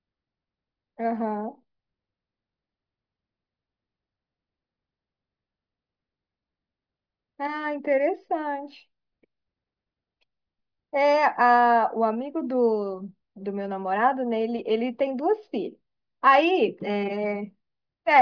Aham. Ah, interessante. É, a, o amigo do, do meu namorado, né? Ele, ele tem duas filhas. Aí, é,